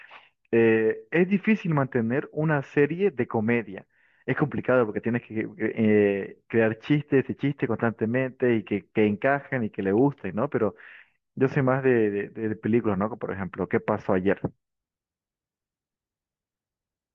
eh, es difícil mantener una serie de comedia. Es complicado porque tienes que eh, crear chistes y chistes constantemente y que, que encajen y que le gusten, ¿no? Pero yo soy más de, de- de películas, ¿no? Por ejemplo, ¿Qué pasó ayer?